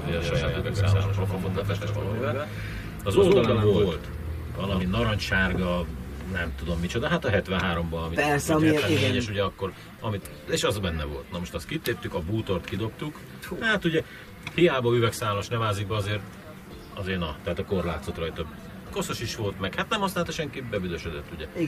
az a saját üvegszálas plafon volt lefestve valamivel. Az oldalán volt valami narancssárga, nem tudom micsoda, hát a 73-ban, amit Persze, ugye, ami, igen. És ugye akkor, amit, és az benne volt. Na most azt kitéptük, a bútort kidobtuk, hát ugye hiába üvegszálas nevázik be, azért azért na, tehát a korlátszott rajta koszos is volt, meg hát nem használta senki, bebüdösödött, ugye.